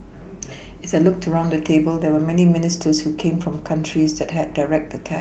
as I looked around the table there were many Ministers who came from countries that had direct